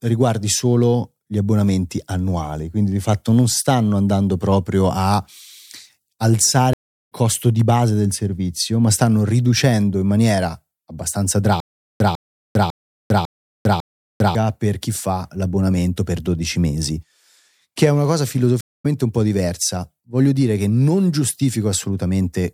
riguardi solo gli abbonamenti annuali, quindi di fatto non stanno andando proprio a alzare costo di base del servizio, ma stanno riducendo in maniera abbastanza drastica per chi fa l'abbonamento per 12 mesi, che è una cosa filosoficamente un po' diversa. Voglio dire che non giustifico assolutamente